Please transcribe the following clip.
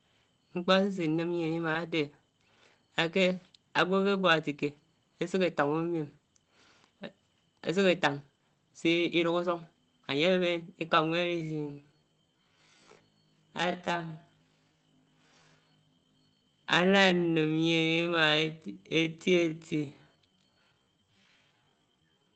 Mkpò sè is nnèm mièn imaan ádè ákè ágwò ákè gwó átikè ésuk étàng umi èm ásuk ètàng sí duk usung ányè bén ikò nwèn ádisin átáng ádá nnèm mién imaan èti-èti.